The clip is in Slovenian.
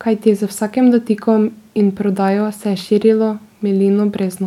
Kajti z vsakim dotikom in prodajo se je širilo Milino brezno.